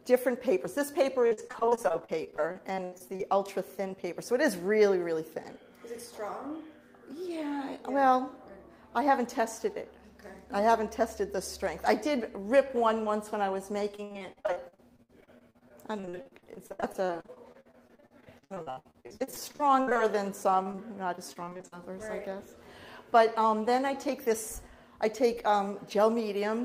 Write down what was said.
different papers. This paper is Kozo paper, and it's the ultra-thin paper, so it is really, really thin. Is it strong? Yeah, yeah. well, I haven't tested it. Okay. I haven't tested the strength. I did rip one once when I was making it, but I don't know. It's that's a. I don't know. It's stronger than some, not as strong as others, right. I guess. But um, then I take this, I take um, gel medium